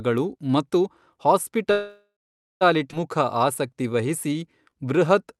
ಮತ್ತು ಹಾಸ್ಪಿಟಾಲಿಟಿಯಲ್ಲಿ ಪ್ರಮುಖ ಆಸಕ್ತಿ ವಹಿಸಿ ಬೃಹತ್